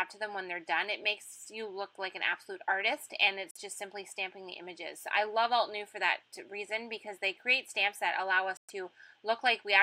to them when they're done. It makes you look like an absolute artist and it's just simply stamping the images. I love Altenew for that reason because they create stamps that allow us to look like we